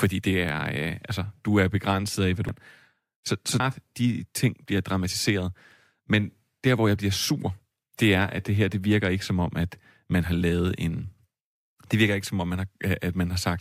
Fordi det er, øh, altså, du er begrænset af, hvad du kan. Så, så klart, de ting bliver dramatiseret. Men der, hvor jeg bliver sur, det er, at det her, det virker ikke som om, at man har lavet en... Det virker ikke som om, man har, øh, at man har sagt,